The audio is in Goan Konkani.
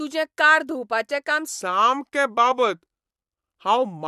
तुजें कार धुवपाचें काम सामकें बाबत, हांव